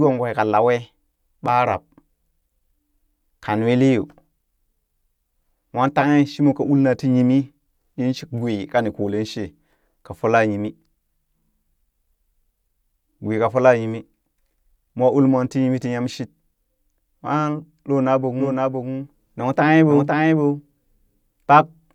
gong kwe ka lawe ɓa rab ka nwili yo, mwa tanghe shimo ka ulna ti yimi yinshi gwii kani kollen lwe, ka fola yimi, gwii ka folaa yimi mwa uli moo tii yimi ti yamshin moo loo naɓo kung nung tangi ɓoo pek